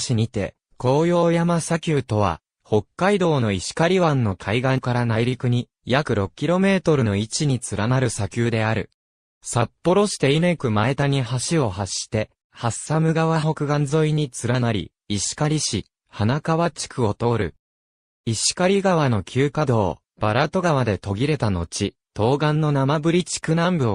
にて、紅葉山砂丘とは、北海道の石狩湾の海岸から内陸に、約 6km の位置に連なる砂丘である。札幌市手稲区前田に橋を発して、ハッサム川北岸沿いに連なり、石狩市、花川地区を通る。石狩川の旧河道、バラト川で途切れた後、東岸の生り地区南部を